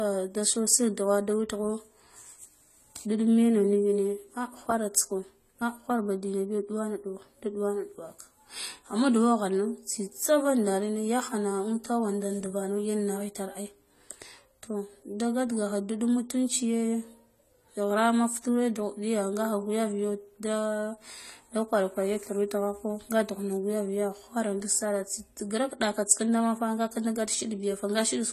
daso se dugha da witgho du ɗum mene mene ghwiraske ah ghwaraba dina bi duwana ɗuwa da ɗuwana ɗuwaka amma dughwa ghanno tsitsa vandareno yaghno intawe nda nduvano yan nagha tar ai toh gaɗ gagha mutunciye ghre ‘ghema futureh dugh biya gakha guyar guyar da kwar kware ya tugho tugho ko ga dughnabi ghware da sa grak ɗa ka tsikinda fa mafa ngaka da gat shiɗa biya fe nga shiɗa